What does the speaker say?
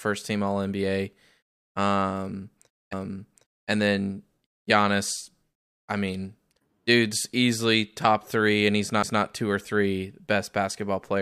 first team All NBA. Um, and then Giannis, I mean, dude's easily top three, and he's not two or three best basketball player